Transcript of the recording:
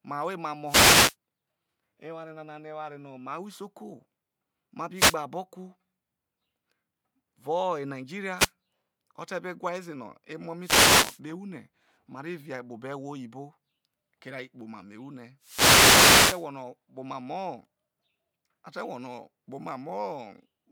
ma wo emam o ho eware nana yo eware no mai ohwo isoko mabi gbeaboku evao nigeria, ote be whae ze no emo mai a te gwolo kpoho ewuhre ma re via kpobo ewho-oyibo kere a kpoho omam o ewuhre emomai te gwolo kpoho omam a te gwolo kpotio omamo